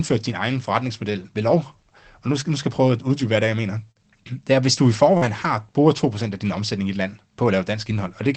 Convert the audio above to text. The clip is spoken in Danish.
indført din egen forretningsmodel ved lov. Og nu skal, nu skal jeg prøve at uddybe, hvad det er, jeg mener. Det er, hvis du i forvejen har bruger 2% af din omsætning i et land på at lave dansk indhold. Og det